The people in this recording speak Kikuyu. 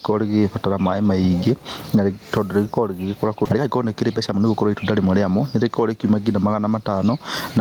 rĩtikoragwo rĩgĩgĩbatara maĩ maingĩ tondũ rĩgĩkoragwo rĩgĩkũra kũndu na rĩgagĩkorwo nĩ rĩkĩrĩ mbeca mũno nĩ gũkorwo itunda rĩmwe rĩamo nĩ rĩkoragwo rĩkiũma nginya magana matano